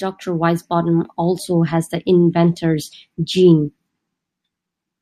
Doctor Wisebottom, also has the Inventor's Gene.